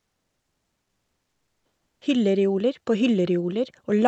Hyllereoler på hyllereoler og